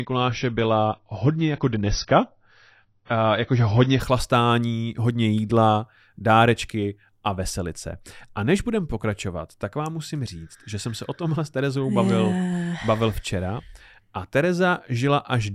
Mikuláše byla hodně jako dneska, a jakože hodně chlastání, hodně jídla, dárečky a veselit se. A než budem pokračovat, tak vám musím říct, že jsem se o tomhle s Terezou bavil, bavil včera a Tereza žila až